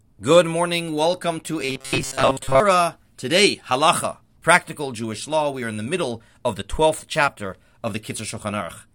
Good morning. Welcome to a taste of Torah. Today, halacha, practical Jewish law. We are in the middle of the 12th chapter of the Kitzur Shulchan Aruch,